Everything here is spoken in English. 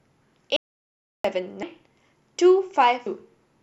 seven nine two five two